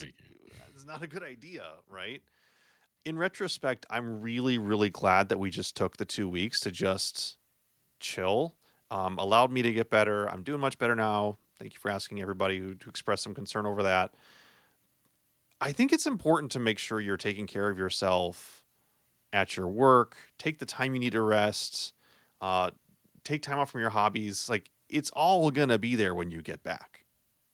a, that's not a good idea, right? In retrospect, I'm really, really glad that we just took the two weeks to just chill. Um, allowed me to get better. I'm doing much better now. Thank you for asking everybody who to express some concern over that. I think it's important to make sure you're taking care of yourself at your work. Take the time you need to rest. Uh, take time off from your hobbies. Like it's all gonna be there when you get back.